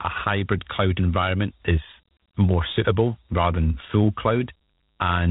a hybrid cloud environment is more suitable rather than full cloud. And